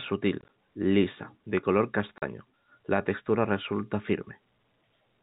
sutil, lisa, de color castaño; la textura resulta firme.